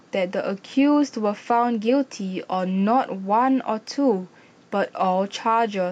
that the accused were found guilty on not one or two but all charges